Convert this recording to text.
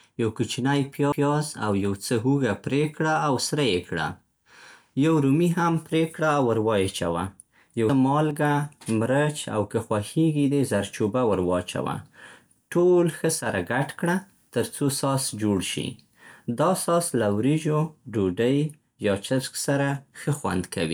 یو کوچنی پیاز او یو څه هوږه پرې کړه او سره یې کړه. یو رومي هم پرې کړه او ور وايې چوه. یو مالګه، مرچ، او که خوښېږي دې زرچوبه ور واچوه. ټول ښه سره ګډ کړه؛ ترڅو ساس جوړ شي. دا ساس له وریجو، ډوډۍ، یا چرګ سره ښه خوند کوي.